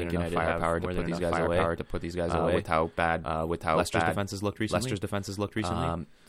think United have more than enough firepower to put these guys away. Uh, with how bad Leicester's defense has looked recently.